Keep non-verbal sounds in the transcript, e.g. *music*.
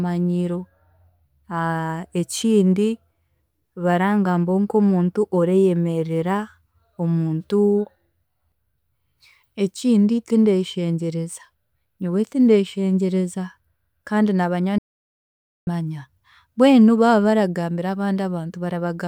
akamanyiiro, *hesitation* ekindi barangambaho nk'omuntu oreeyemerera, omuntu, ekindi tindeeshengyereza nyowe tindeeshegyereza kandi na banywanii barakimanya mbwenu baaba baragambira abandi abantu barabagambira